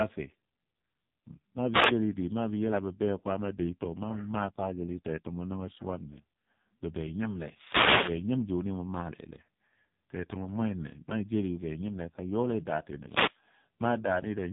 fe? Nabɔ jəli dɨ nabɔ yəla bə bei kwaama doui to nan maa kaajəli tɛtɛmo nəngɔ suwanle gə be nyimle, gə be nyim jʊni mou maalele tɛtɛmo mwenle nan jeli be nyimle kan yɔle datinɔ gəm. Na daani da.